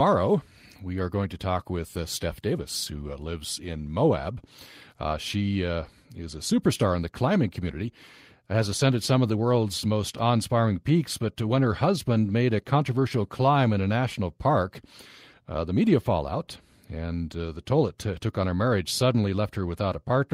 tomorrow, we are going to talk with uh, Steph Davis, who uh, lives in Moab. Uh, she uh, is a superstar in the climbing community has ascended some of the world's most awe inspiring peaks, but when her husband made a controversial climb in a national park, uh, the media fallout and uh, the toll it t- took on her marriage suddenly left her without a partner,